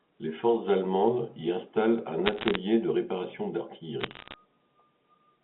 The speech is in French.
Les forces allemandes y installent un atelier de réparation d'artillerie.